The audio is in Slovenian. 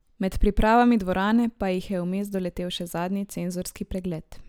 Med pripravami dvorane pa jih je vmes doletel še zadnji cenzorski pregled.